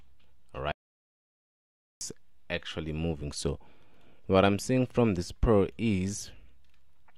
right? it's actually moving so what i'm seeing from this pair is